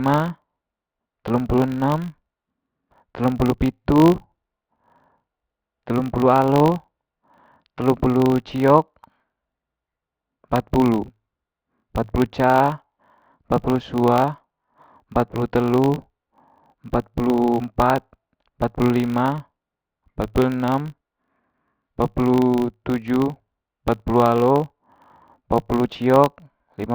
lima telumpulu enem telumpulu pitu telumpulu alo telumpulu ciok patmpulu. Patmpulu ca empatpulu sua empat pulu telu empatpulu empat empat pulu lima empatpulu enem empatpulu tuju empatpulu alo empat pulu ciok